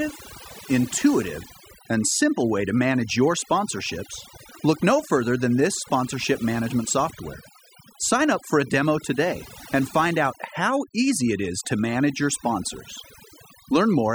intuitive, and simple way to manage your sponsorships, look no further than this sponsorship management software. Sign up for a demo today and find out how easy it is to manage your sponsors. Learn more